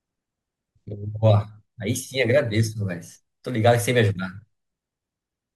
Ó, aí sim, agradeço, velho. Tô ligado que você me ajudar.